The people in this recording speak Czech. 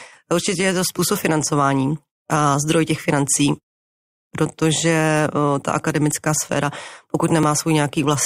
Určitě je to způsob financování a zdroj těch financí, protože uh, ta akademická sféra, pokud nemá svůj nějaký vlastní